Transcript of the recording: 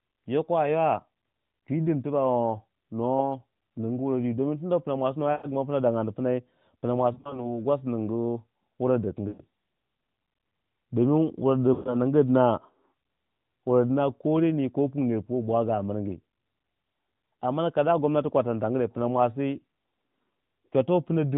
yoko a ywa twi din tibak wohh no ningu wurai dwi don tunda pna mwa noya yagu pna daganni pnai, pna mwasi nu gwasi ningu wura dikingi, domin wura du ningu dna wura dna ko reni ko punge ner puwei bwagu a miringi amman kada gomnati kwatantangu rai, pna mwasi chwato pna